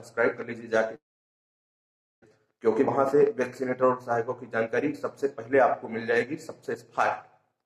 subscribe कर लीजिए जाके क्योंकि वहां से वैक्सीनेटर और सहायकों की जानकारी सबसे पहले आपको मिल जाएगी सबसे फास्ट